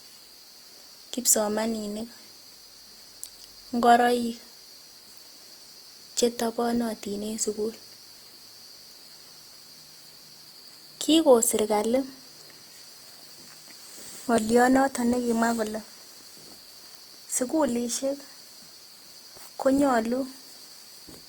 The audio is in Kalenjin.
kipsomaninik ngoroik chetoponotin eng sukul kikon sirkali ngolionoton nekimwa kole sukulishek konyolu